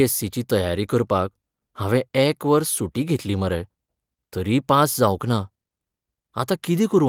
S. C. ची तयारी करपाक हांवें एक वर्स सुटी घेतली मरे, तरीय पास जावंक ना. आतां कितें करूं